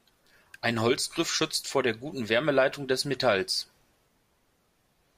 Ein Holzgriff schützt vor der guten Wärmeleitung des Metalls.